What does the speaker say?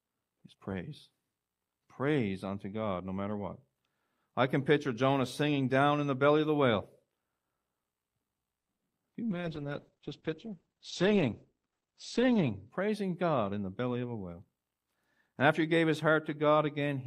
is praise. Praise unto God no matter what. I can picture Jonah singing down in the belly of the whale. Can you imagine that just picture? Singing, singing, praising God in the belly of a whale. And after he gave his heart to God again,